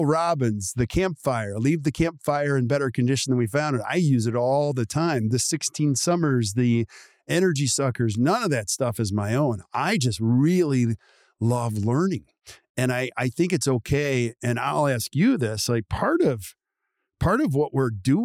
Robbins, the campfire, leave the campfire in better condition than we found it. I use it all the time. The 16 summers, the energy suckers, none of that stuff is my own. I just really love learning. And I, I think it's okay. And I'll ask you this like part of part of what we're doing